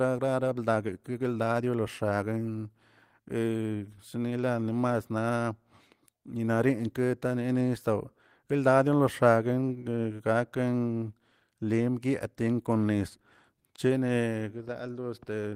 yabradara bldagueki yeldario lo x̱aguen sinila lomas ninarenkə ta nene zdoo eldaden lo xaguen wone gakan limguiaten kon nez chene lelaldoꞌ este